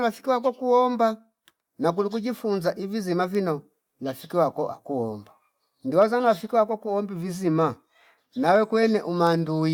rafiki wakwako kuomba na kulu kujifunza ivi zimavino lafiki wako akuomba ngiwazana lafiki wako kuombi vizima nayo kwene umandu